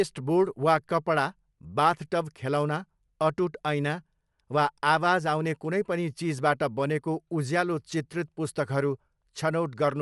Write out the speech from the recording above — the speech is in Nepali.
पेस्टबोर्ड वा कपडा, बाथटब खेलौना, अटुट ऐना, वा आवाज आउने कुनै पनि चिजबाट बनेको उज्यालो चित्रित पुस्तकहरू छनौट